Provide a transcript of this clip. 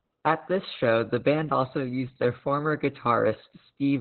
At this show the band also used their former guitarist Steve